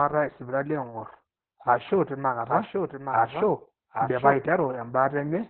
entemata esipitali engorr, ashu tinakata, ashu indipa aiteru embaata enye